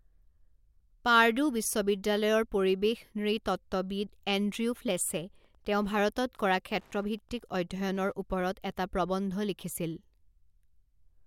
Purdue বিশ্ববিদ্যালয়ৰ পৰিৱেশ নৃতত্ত্ববিদ এণ্ড্ৰিউ ফ্লেছে তেওঁ ভাৰতত কৰা ক্ষেত্ৰভিত্তিক অধ্য়য়নৰ ওপৰত এটা প্ৰবন্ধ লিখিছিল।